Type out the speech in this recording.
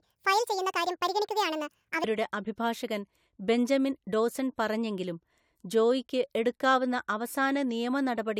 file ചെയ്യുന്ന കാര്യം പരിഗണിക്കുകയാണെന്ന് അവരുടെ അഭിഭാഷകൻ ബെഞ്ചമിൻ ഡോസൺ പറഞ്ഞെങ്കിലും ജോയിക്ക് എടുക്കാവുന്ന അവസാന നിയമ